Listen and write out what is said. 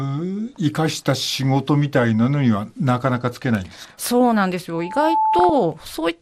生かした仕事みたいなのにはなかなかつけないそうなんですよ意外とそういっ